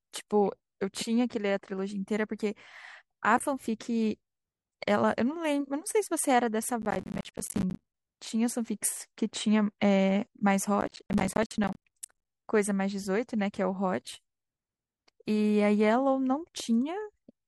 tipo, eu tinha que ler a trilogia inteira, porque a fanfic, ela, eu não lembro, eu não sei se você era dessa vibe, mas, tipo assim, tinha as fanfics que tinha é, mais hot, é mais hot não, coisa mais 18, né, que é o hot. E a Yellow não tinha.